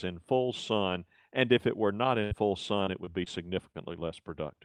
in full sun, and if it were not in full sun, it would be significantly less productive.